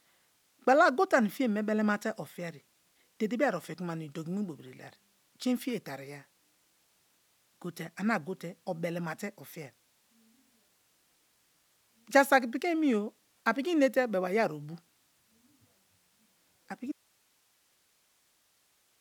gbala ago te ani fiye me belema te ofiye ye dede bo ofi kuma ani idoki mu bobiri lai jein fiye itariya go ane agote obelema te o fiye jasaki piki omi o a piki inete be-eba ye a obu a piki